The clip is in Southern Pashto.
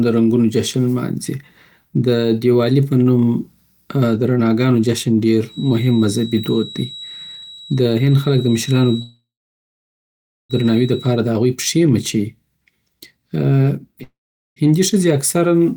د رنګونو جشن لمانځي د دیوالی په نوم د رڼاګانو جشن ډېر مهم مذهبي دود دی د هند خلک دمشرانو ددرناوی دپاره دهغوی پښی مچوی هندي ښځې اکثرآ